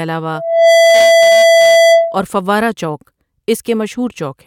علاوہ شاہ فرید چوک اور فوارہ چوک اس کے مشہور چوک